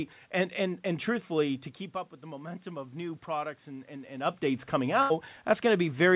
and and and truthfully to keep up with the momentum of new products and and, and updates coming out. That's going to be very